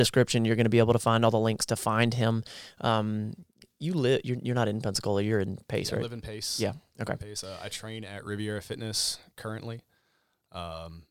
description, you're going to be able to find all the links to find him. Um, you live you're, you're not in pensacola you're in pace yeah, right? i live in pace yeah okay pace uh, i train at riviera fitness currently um